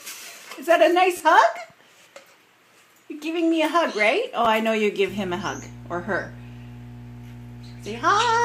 Is that a nice hug? You're giving me a hug, right? Oh, I know you give him a hug or her. Say hi.